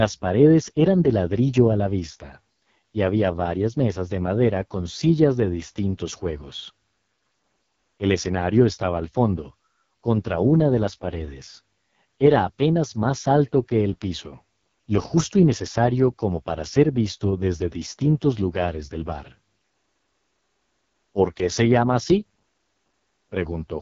Las paredes eran de ladrillo a la vista, y había varias mesas de madera con sillas de distintos juegos. El escenario estaba al fondo, contra una de las paredes era apenas más alto que el piso, lo justo y necesario como para ser visto desde distintos lugares del bar. ¿Por qué se llama así? preguntó